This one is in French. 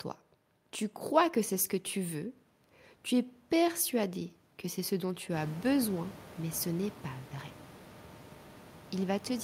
toi. Tu crois que c'est ce que tu veux, tu es persuadé que c'est ce dont tu as besoin, mais ce n'est pas vrai. Il va te